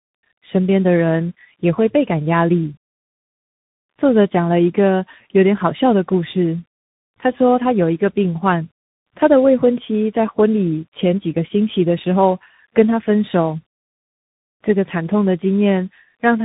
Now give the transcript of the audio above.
身边的人也会倍感压力。作者讲了一个有点好笑的故事。他说他有一个病患，他的未婚妻在婚礼前几个星期的时候跟他分手。这个惨痛的经验让